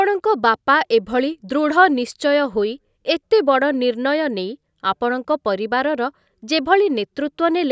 ଆପଣଙ୍କ ବାପା ଏଭଳି ଦୃଢ଼ନିଶ୍ଚୟ ହୋଇ, ଏତେ ବଡ଼ ନିର୍ଣ୍ଣୟ ନେଇ ଆପଣଙ୍କ ପରିବାରର ଯେଭଳି ନେତୃତ୍ୱ ନେଲେ